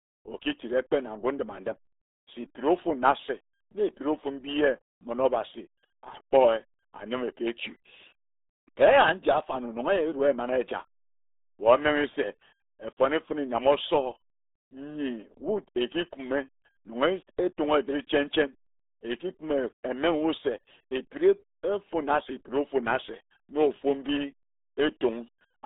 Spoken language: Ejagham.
okitid kpe kpe na ngum ndina ndim se ekpiri ofu na se ne ekpiri ofu mbi ye mmon obasi akpor anyime kechu ka eya nji afarnor menghe eru amana ajak wae omenghe se efone fene nyam osor nyi wud ekikume nonge eturi njie che chen chen ekikume emenghe wud se ebire efona se ekpire efona se ne ofumbi Etung